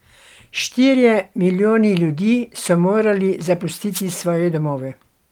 Štirje milijoni ljudi so morali zapustiti svoje domove.